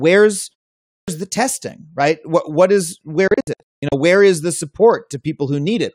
where's where's the testing right what what is where is it you know where is the support to people who need it